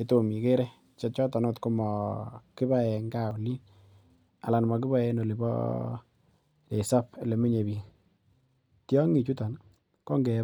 chetom ikere chechoton ot komokibai en gaa olin ana mokiboe en olibo resop elemenye biik. Tiong'ik chuton ih kongeba